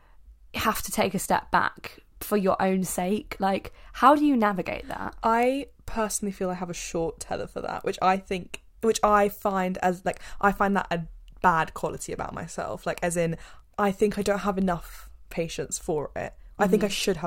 have to take a step back for your own sake. Like, how do you navigate that? I personally feel I have a short tether for that, which I think, which I find as like, I find that a bad quality about myself. Like, as in, I think I don't have enough patience for it. mm I think I mm-hmm. should have